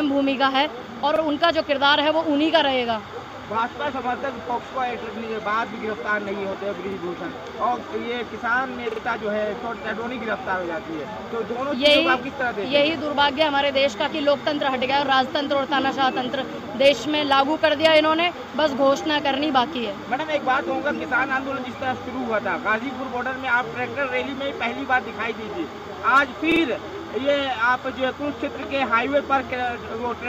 अहम भूमिका है और उनका जो किरदार है वो उन्हीं का रहेगा भाजपा समर्थक पक्ष को एट्रिक बाद भी गिरफ्तार नहीं होते ब्रिजभूषण और ये किसान नेता जो है टोनी गिरफ्तार हो जाती है तो दोनों यही आप किस तरह यही दुर्भाग्य हमारे देश का कि लोकतंत्र हट गया और राजतंत्र और तानाशाह तंत्र देश में लागू कर दिया इन्होंने बस घोषणा करनी बाकी है मैडम एक बात होगा किसान आंदोलन जिस तरह शुरू हुआ था गाजीपुर बॉर्डर में आप ट्रैक्टर रैली में पहली बार दिखाई दीजिए आज फिर ये आप जो है कुरुक्षेत्र के हाईवे पर वो